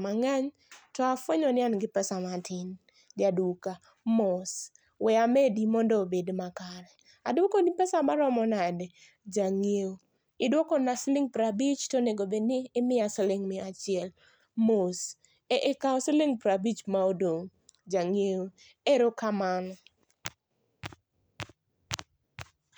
mang'eny to afwenyo ni an gi pesa matin. Jaduka: Mos, we amedi mondo obed makare. Adwokoni pesa maromo nade? Jang'iewo: Idwokona siling' prabich tonegobedni imiya siling' miachiel. Mos, eeh kaw siling' prabich ma odong'. Jang'iewo: Erokamano.